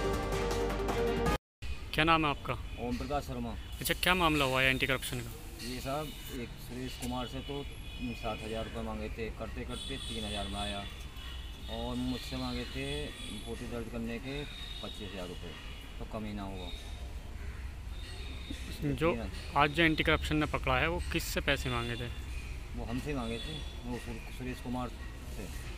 क्या नाम है आपका ओम प्रकाश शर्मा अच्छा क्या मामला हुआ है एंटी करप्शन का जी साहब एक सुरेश कुमार से तो सात हज़ार रुपये मांगे थे करते करते तीन हज़ार में आया और मुझसे मांगे थे पोटी दर्ज करने के पच्चीस हज़ार रुपये तो कम ही ना हुआ जो आज जो एंटी करप्शन ने पकड़ा है वो किस से पैसे मांगे थे वो हमसे मांगे थे वो सुरेश कुमार से